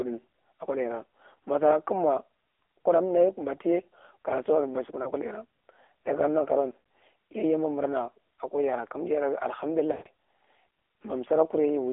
leira, masira kaga mo kuda lthaye bafhiye gata suidi batshekuɗmi ako leira daye kaneghi nan karawan yay yamo murna ako yara anmadi yaibhaghi alhamdullah, ma juda kuriye yiwuri